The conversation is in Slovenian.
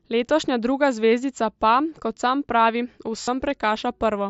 Letošnja druga zvezdica pa, kot sam pravi, v vsem prekaša prvo.